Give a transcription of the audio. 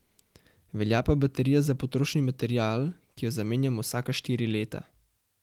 Velja pa baterija za potrošni material, ki jo zamenjamo vsaka štiri leta.